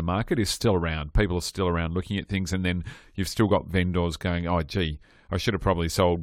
market is still around. People are still around looking at things, and then you've still got vendors going, oh, gee, I should have probably sold